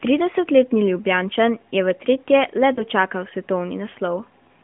Tridesetletni Ljubljančan je v tretje le dočakal svetovni naslov.